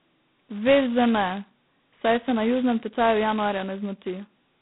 Zvezd že ne, saj se na južnem tečaju januarja ne znoči.